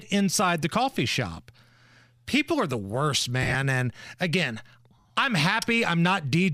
inside the coffee shop. People are the worst, man. And again, I'm happy I'm not